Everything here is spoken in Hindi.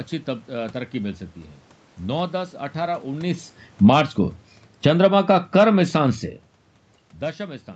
अच्छी तरक्की मिल सकती है नौ दस अठारह उन्नीस मार्च को चंद्रमा का कर्म स्थान से दशम स्थान